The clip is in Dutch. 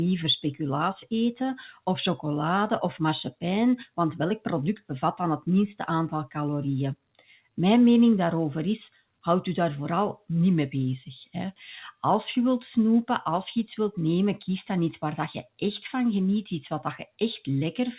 liever speculaas eten of chocolade of marsepein, want welk product bevat dan het minste aantal calorieën? Mijn mening daarover is, houd u daar vooral niet mee bezig. Hè. Als je wilt snoepen, als je iets wilt nemen, kies dan iets waar dat je echt van geniet, iets wat dat je echt lekker